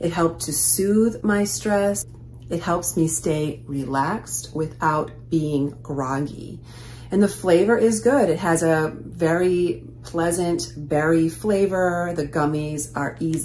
It helped to soothe my stress, it helps me stay relaxed without being groggy. And the flavor is good. It has a very pleasant berry flavor. The gummies are easy